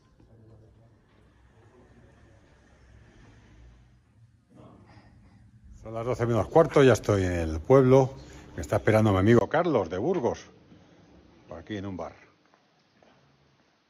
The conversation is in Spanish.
Son las 12 menos cuarto, ya estoy en el pueblo. Me está esperando mi amigo Carlos de Burgos, por aquí en un bar.